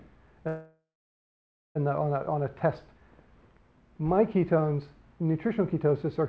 in the, on, a, on a test. My ketones, nutritional ketosis, are